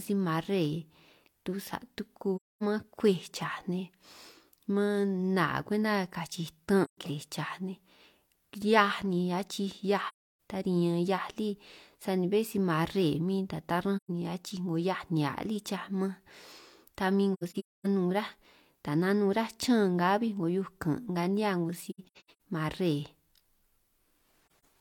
si marre tu sa tuku manj kwej chaj nej, man nna kwenta kachij ttan' kirij chaj nej, kiri hiaj ni achij hiaj ta riñan hiaj lí, sani bé si marre min ta taran'anj ni achij 'ngo hiaj nihia' lí chaj manj, ta min 'ngo si nanun ráj ta nanun ráj chiñán nga abi 'ngo hiuj kan' nga ni'hia 'ngo si marre.